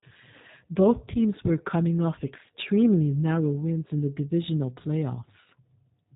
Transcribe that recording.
Both teams were coming off extremely narrow wins in the divisional playoffs.